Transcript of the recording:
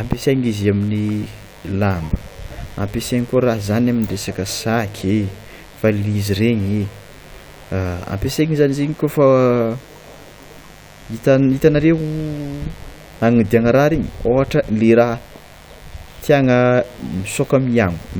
ampiasainy izy amy lamba ampiasana koa raha zany amin'ny resaka sac, valise regny e ampiasany zany izy kôfa ita- itanareo agnidiagna raha regny ohatra le raha tiagna misoka- amin'ny ao